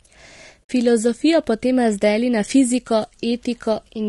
Filozofijo potem razdeli na fiziko, etiko in